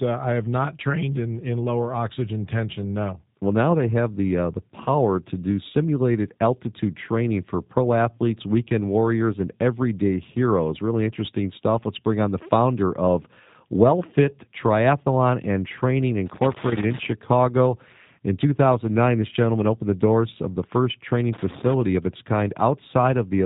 uh, I have not trained in, in lower oxygen tension. No. Well, now they have the uh, the power to do simulated altitude training for pro athletes, weekend warriors, and everyday heroes. Really interesting stuff. Let's bring on the founder of WellFit Triathlon and Training Incorporated in Chicago. In 2009, this gentleman opened the doors of the first training facility of its kind outside of the